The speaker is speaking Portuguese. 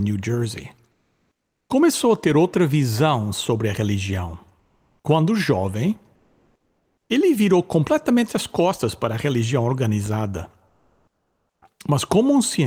New Jersey, começou a ter outra visão sobre a religião. Quando jovem, ele virou completamente as costas para a religião organizada. Mas, como um